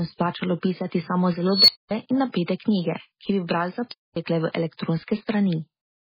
splačalo pisati samo zelo in napete knjige, ki bi bralca povlekle v elektronske strani.